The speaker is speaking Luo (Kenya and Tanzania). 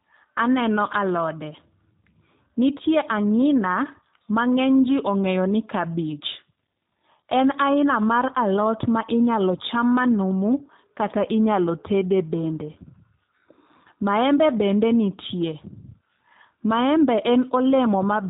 aneno alode, nitie ang'ina ma ng'eny ji ong'eyo ni kabich. En aina mar alot minyalo cham manumu, kata inyalo tede bende. Maembe bende niie. Maembe en olemo